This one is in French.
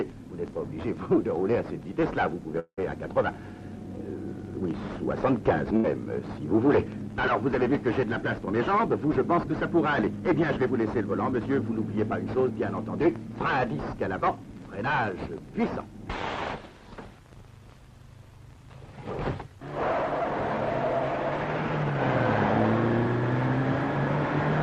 vous n'êtes pas obligé, vous, de rouler à cette vitesse-là. Vous pouvez à 80 oui, 75 même, si vous voulez. Alors, vous avez vu que j'ai de la place pour mes jambes, vous, je pense que ça pourra aller. Eh bien, je vais vous laisser le volant, monsieur, vous n'oubliez pas une chose, bien entendu, frein à disque à l'avant, freinage puissant.